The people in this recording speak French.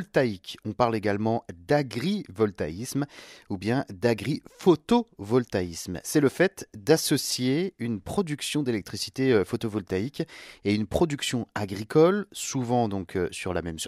On parle également d'agrivoltaïsme ou bien d'agriphotovoltaïsme. C'est le fait d'associer une production d'électricité euh, photovoltaïque et une production agricole, souvent donc euh, sur la même